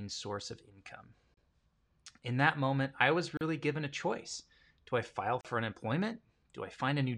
source of income. In that moment, I was really given a choice. Do I file for unemployment? Do I find a new